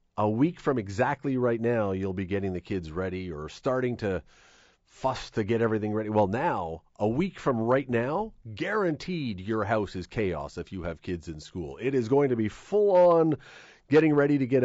a week from exactly right now, you'll be getting the kids ready or starting to fuss to get everything ready. Well, now, a week from right now, guaranteed your house is chaos if you have kids in school. It is going to be full on getting ready to get